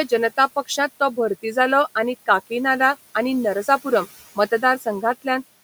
जनता पक्षांत तो भरती जालो आनी काकीनाडा आनी नरसापुरम मतदारसंघांतल्यान